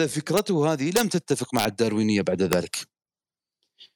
فكرته هذه لم تتفق مع الداروينيه بعد ذلك